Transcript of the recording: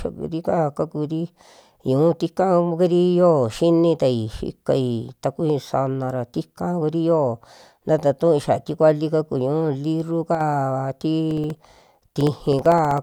kixavrika kakuri ñuu, tika kumiri yo'o xinitai xikai takui sana ra tika kuri yoo, na tatu'ui xiaa tikuali kakuu ñuu lirru'ka tii tiji'ka